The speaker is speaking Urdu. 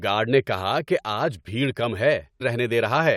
گارڈ نے کہا کہ آج بھیڑ کم ہے۔ رہنے دے رہا ہے۔